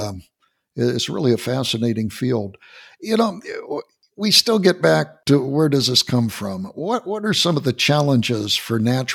um, it's really a fascinating field. You know, eh, we still get back to where does this come from? What what are some of the challenges for